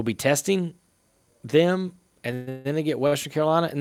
be testing them, and then they get Western Carolina, and